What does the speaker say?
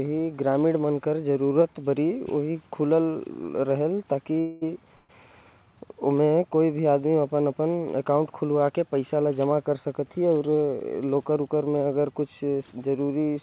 चीज़ हवे जहा कोई भी अपन एकाउंट खुलवा सकत हवे। जेकर म कोई भी अपन पैसा अउ हीरा जेवरात रख सकत हवे। हमर